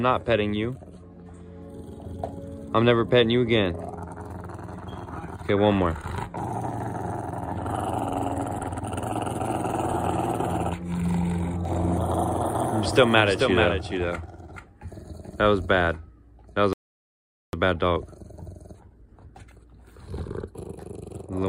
not petting you. I'm never petting you again. Okay, one more. I'm still mad at you though. That was bad. That was a bad dog. One